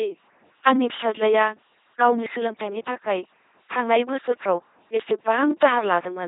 आंनि फिसाज्लाया गावनि सोलोंथायनि थाखाय थांनाय बोसोरफ्राव बेसेबां दाहार लादोंमोन।